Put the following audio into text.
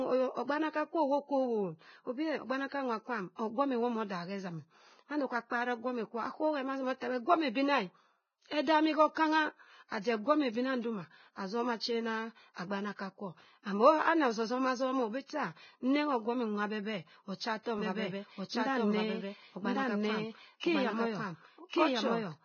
ogbanaka kwo owop ka owon. Abi ah ogbanaka nwa kwam, ogwomi wono odaghe sam eh. mando kwa akpara ogwomi kwo ̣. Akhoghe maa si ma otami. Egwomi bina e. Edami gho okangha! Ajeh egwomini bina ndoma, asoma achena agbanaka kwo. And ana osisomi asomo o obi ta nnengha ogwomi. nwo abebe, ochatok nva abebe nda nne ogbana ka kwam khi iyamomo yong, kho ochon